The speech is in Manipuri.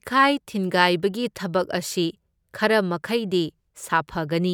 ꯌꯩꯈꯥꯏ ꯊꯤꯟꯒꯥꯏꯕꯒꯤ ꯊꯕꯛ ꯑꯁꯤ ꯈꯔ ꯃꯈꯩꯗꯤ ꯁꯥꯐꯒꯅꯤ꯫